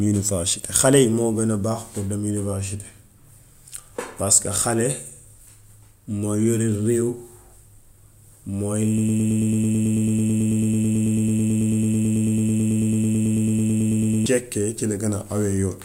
univasity. Xale moo gën a baax pour dem univasity paska xale mooy yore réew. Mooy jekkee, ci la gën a hawee yoon,